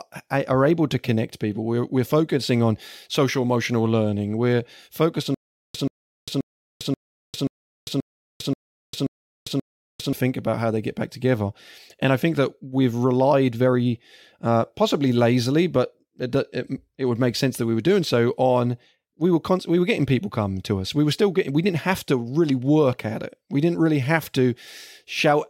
uh, are able to connect people. We're, we're focusing on social emotional learning. We're focusing think about how they get back together. And I think that we've relied very uh, possibly lazily, but it, it, it would make sense that we were doing so on we were const- we were getting people coming to us. We were still getting. We didn't have to really work at it. We didn't really have to shout